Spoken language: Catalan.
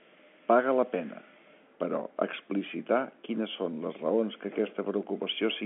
Paga la pena, però, explicitar quines són les raons que aquesta preocupació